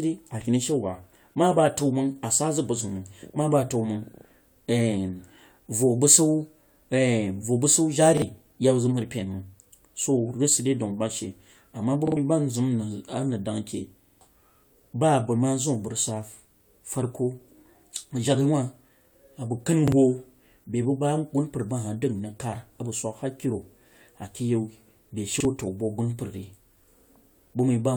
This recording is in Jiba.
viri a keni seh waa ma bang arau mang vo bushu vo bushu jari yek zang mari oane mang so rig sad rig dau ba she, ama bu bai ma nzam nrig jag wah a bang kan wuh bei bu ba mpar ba hah danz nrig kar a bang suk kaero a keh yau beshu atau bu o gunmpar ri, bu mai ba